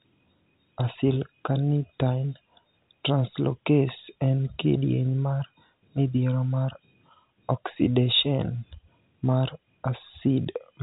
acylcarnitine translocase en kidieny mar midhiero mar oksideshen mar asid